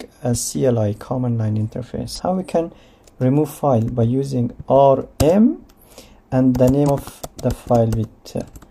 a cli command line interface how we can remove file by using rm and the name of the file with